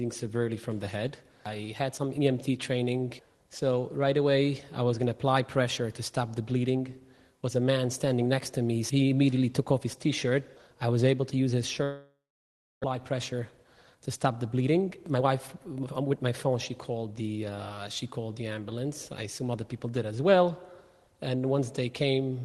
severely from the head. I had some EMT training. So right away, I was going to apply pressure to stop the bleeding was a man standing next to me. He immediately took off his t shirt. I was able to use his shirt apply pressure to stop the bleeding. My wife, um, with my phone, she called the, uh, she called the ambulance. I assume other people did as well. And once they came,